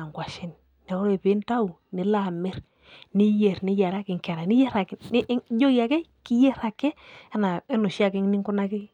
nkwashen. neeku oe pee intau nilo amir, niyieraki nkera. niyier ake. ijoki ake, iyier ake anaa oshiake eninko